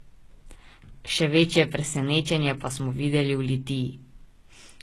Še večje presenečenje pa smo videli v Litiji.